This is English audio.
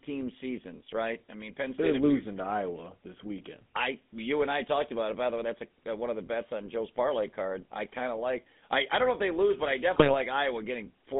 team seasons, right? I mean, Penn State They're losing you, to Iowa this weekend. I, you and I talked about it. By the way, that's a, uh, one of the bets on Joe's parlay card. I kind of like. I, I don't know if they lose, but I definitely like Iowa getting four